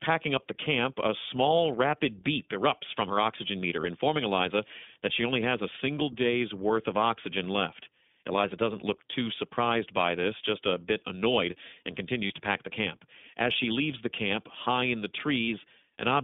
packing up the camp, a small, rapid beep erupts from her oxygen meter, informing Eliza that she only has a single day's worth of oxygen left. Eliza doesn't look too surprised by this, just a bit annoyed, and continues to pack the camp. As she leaves the camp, high in the trees, an